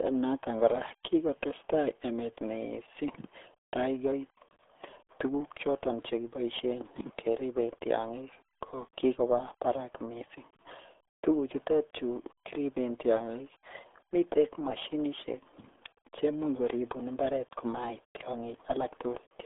noton kora kikotesta emet mising takoit tuguk choton chekiboishen keriben tiongik kokiwobarak mising tuguchutet chu kiribsen tiongik miten moshinishek chemuch koribun mbaret komait tiongik alak tugul